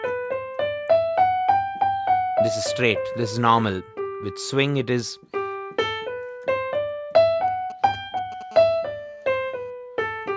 this is straight this is normal with swing it is